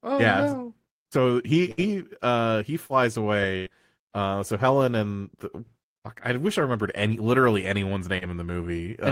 oh yeah. no. So he he uh he flies away. Uh so Helen and the, I wish I remembered any literally anyone's name in the movie. Um,